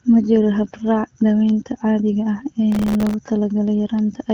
Ma jiro hab-raac daawaynta caadiga ah oo loogu talagalay yaraanta